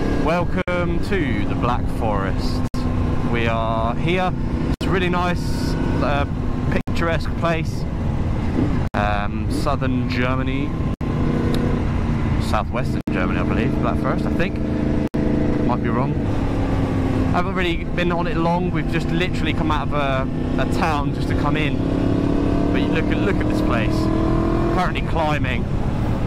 Welcome to the Black Forest we are here. It's a really nice, uh, picturesque place. Um, southern Germany, southwestern Germany, I believe, that first, I think. Might be wrong. I haven't really been on it long. We've just literally come out of a, a town just to come in. But look at look at this place. Currently climbing.